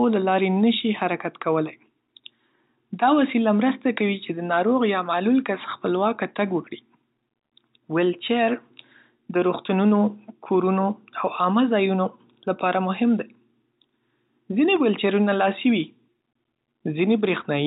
له لارې نه شي حرکت کولی. دا وسیله مرسته کوي چې ناروغ یا معلول کس خپلواکه تګ وکړي. ویلچېر د روغتونونو، کورونو او عامه ځایونو لپاره مهم دی. ځینې ویلچېرونه لاسي وي، ځینې بریښنایي.